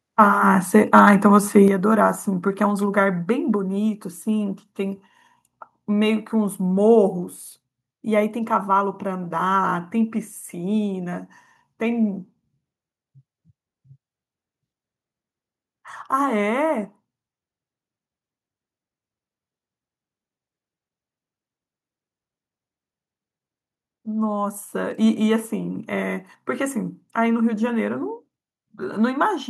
Ah, cê- ah, então você ia adorar, assim, porque é uns lugar bem bonito, assim, que tem meio que uns morros, e aí tem cavalo para andar, tem piscina, tem... Ah, é? Nossa, e, e assim, é, porque assim, aí no Rio de Janeiro eu não, não imagino